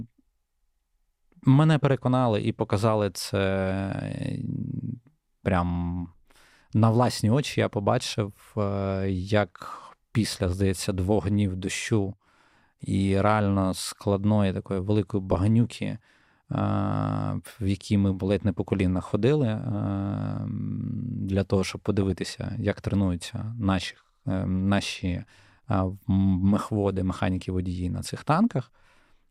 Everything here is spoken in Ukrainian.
мене переконали і показали це прям на власні очі. Я побачив, е, як після, здається, двох днів дощу. І реально складної такої великої багнюки в які ми ледь не по колінах ходили, для того, щоб подивитися, як тренуються наші е, наші мехводи, механіки водії на цих танках.